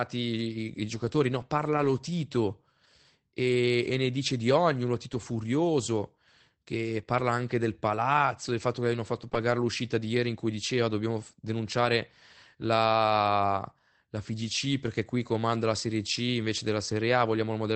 i, i giocatori, no, parla Lotito e, e, ne dice di ogni, un Lotito furioso che parla anche del palazzo, del fatto che hanno fatto pagare l'uscita di ieri in cui diceva dobbiamo denunciare la, la FIGC perché qui comanda la Serie C invece della Serie A, vogliamo il modello